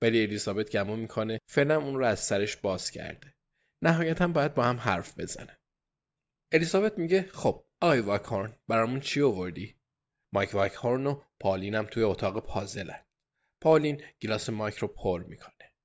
ولی الیزابت گمون میکنه فعلا اون رو از سرش باز کرده نهایتا باید با هم حرف بزنه الیزابت میگه خب آقای واکهورن برامون چی آوردی مایک واکهورن و پالین هم توی اتاق پازلن پالین گلاس مایک رو پر میکنه